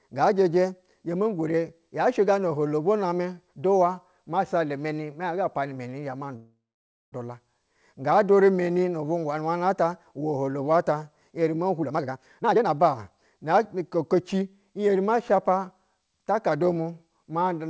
ga jɛjɛ zhe me gure akana na oholobo name duwa mabala meni me hie ga ampanɛ meni zhe ma dula nga dura meni nu vugwa nu wana ata we oholobo at in the mo hulo ma giga na zhe na aba ya a koko ci zhe ma shapa takada mu